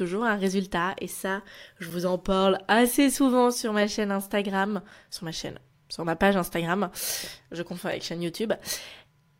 toujours un résultat. Et ça, je vous en parle assez souvent sur ma chaîne Instagram, sur ma chaîne, sur ma page Instagram. Je confonds avec chaîne YouTube.